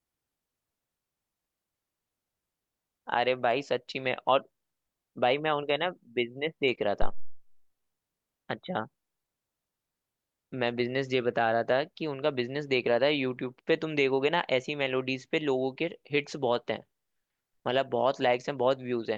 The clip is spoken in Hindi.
अरे भाई सच्ची में और भाई मैं उनका ना बिजनेस देख रहा था अच्छा मैं बिजनेस ये बता रहा था कि उनका बिजनेस देख रहा था यूट्यूब पे तुम देखोगे ना ऐसी मेलोडीज पे लोगों के हिट्स बहुत हैं मतलब बहुत लाइक्स हैं बहुत व्यूज हैं